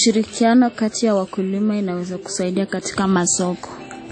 Ushirikiano kati ya wakulima unaweza kusaidia katika masoko.